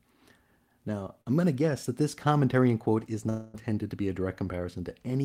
Now, I'm going to guess that this commentary and quote is not intended to be a direct comparison to